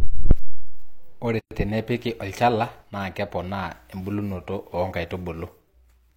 ore tenepiki olchala naa keponaa ebulunoto o nkaitubulu